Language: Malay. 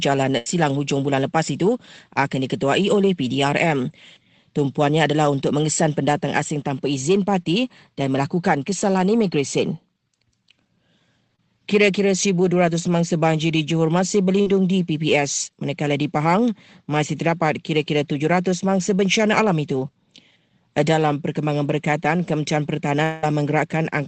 jalan silang hujung bulan lepas itu akan diketuai oleh PDRM. Tumpuannya adalah untuk mengesan pendatang asing tanpa izin parti dan melakukan kesalahan imigresen. Kira-kira 1,200 mangsa banjir di Johor masih berlindung di PPS. Manakala di Pahang, masih terdapat kira-kira 700 mangsa bencana alam itu. Eh, dalam perkembangan berkaitan, Kementerian Pertahanan menggerakkan